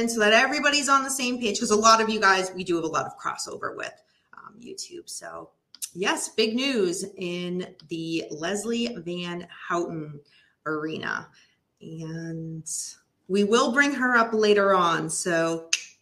so that everybody's on the same page. Because a lot of you guys, we do have a lot of crossover with um, YouTube. So yes, big news in the Leslie Van Houten arena. And we will bring her up later on. So